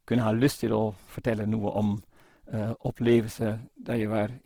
kunne ha lyst til å fortelle noe om opplevelse da jeg var